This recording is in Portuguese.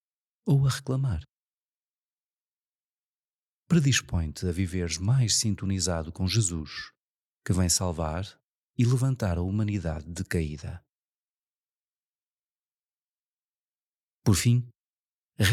ou a reclamar? predispõe-te a viveres mais sintonizado com Jesus, que vem salvar e levantar a humanidade decaída. Por fim,